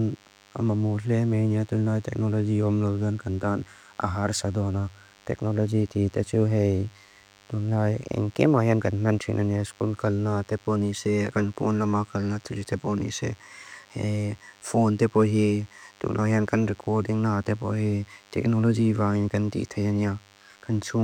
amamuhle meine, tūn lai teknolajī omlodan gandan aharsadona teknolajīti tachu hei. Tūn lai enke mahen kan mentrinane, skul kalna te ponise, kan pon lama kalna tiju te ponise. Hei, fon te pohi, tūn lai hen kan recording na te pohi, teknolajīva en kan titheine. Kan tsun